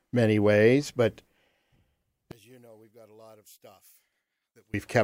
many ways, but as you know, we've got a lot of stuff that we've kept